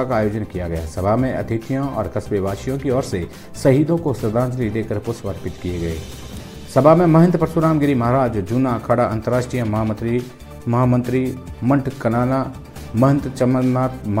का आयोजन किया गया सभा में अतिथियों और कस्बे वासियों की ओर से शहीदों को श्रद्धांजलि देकर पुष्प अर्पित किए गए सभा में महंत परशुराम गिरी महाराज जूना अखाड़ा अंतर्राष्ट्रीय महामंत्री महामंत्री मंट कनाना महंत चमननाथ